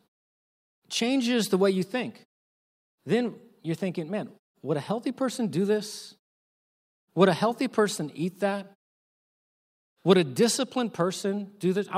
Changes the way you think. Then you're thinking, man, would a healthy person do this? Would a healthy person eat that? Would a disciplined person do this? I